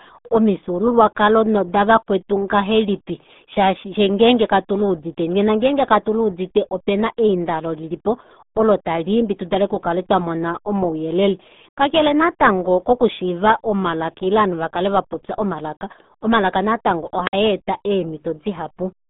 omifyuululwakalo davakwetu ngahelipi shaashi fyee ngenge katu luudite nena ngenge katuluudite opena einda olo lilipo olo taliimbi tudule okukala twamona omauyelele kakele natango kokushiiva omalaka ile ovanhu vakale vapopya omalaka omalaka natango ohaa eta eemito dihapu